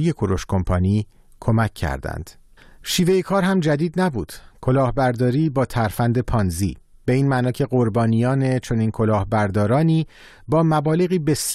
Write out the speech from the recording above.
کروش کمپانی کمک کردند. شیوه کار هم جدید نبود. کلاهبرداری با ترفند پانزی به این معنا که قربانیان چنین کلاهبردارانی با مبالغی بسیار